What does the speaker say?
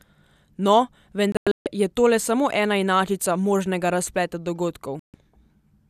No, vendarle je tole samo ena inačica možnega razpleta dogodkov.